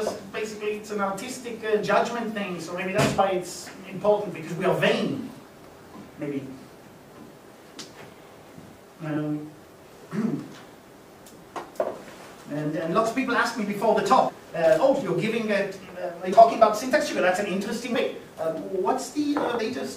just basically it's an artistic uh, judgment thing. So maybe that's why it's important because we are vain, maybe. Um, and, and lots of people ask me before the talk, uh, oh, you're giving it. uh, talking about sugar. That's an interesting topic. Um, what's the um, latest